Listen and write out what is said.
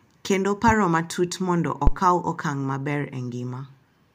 Kendo paro matut mondo okaw okang’ maber e ngima .